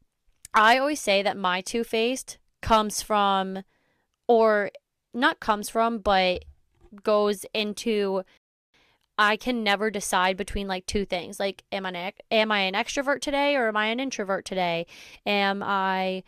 I always say that my two faced comes from, or not comes from, but goes into I can never decide between like two things. Like, am I an, am I an extrovert today or am I an introvert today? Am I